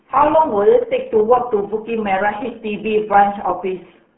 how long will it take to walk to Bukit Merah H D B Branch Office